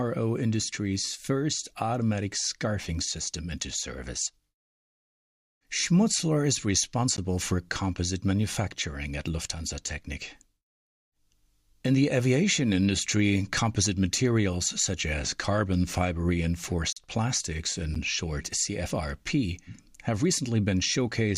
MRO industry's first automatic scarfing system into service. Schmutzler is responsible for composite manufacturing at Lufthansa Technik. In the aviation industry, composite materials such as carbon fiber reinforced plastics, in short CFRP, have recently been showcased